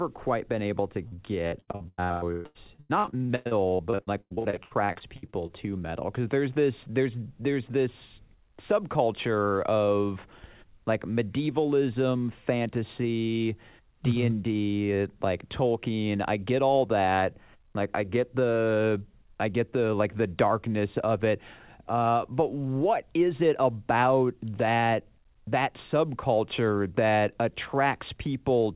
quite been able to get about not metal but like what attracts people to metal because there's this there's there's this subculture of like medievalism, fantasy, mm-hmm. D and D, like Tolkien. I get all that. Like I get the I get the like the darkness of it. Uh, but what is it about that that subculture that attracts people